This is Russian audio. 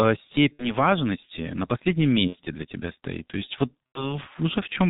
э, степени важности на последнем месте для тебя стоит. То есть вот уже в чем